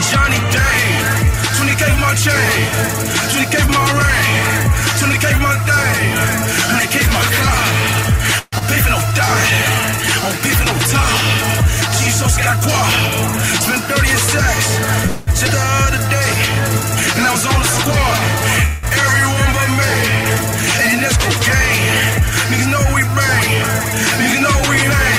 Johnny Dane. 20k my chain. 20k my Agua. Spent 30 in sex, just the other day. And I was on the squad. Every